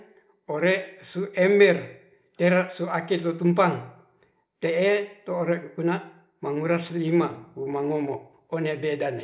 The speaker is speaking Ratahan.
ore su ember tera su aki su tumpang te'e tore' kuna mangus lima mangomok one bedane